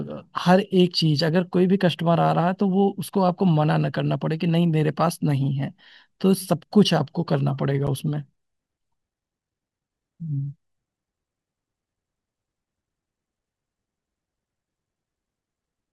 हर एक चीज अगर कोई भी कस्टमर आ रहा है तो वो उसको आपको मना न करना पड़े कि नहीं मेरे पास नहीं है तो सब कुछ आपको करना पड़ेगा उसमें हम्म,